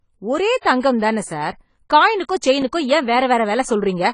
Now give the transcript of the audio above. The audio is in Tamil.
ஒரே தங்கம் தானே சார். காயினுக்கும் செயினுக்கும் ஏன் வேற வேற விலை சொல்றீங்க?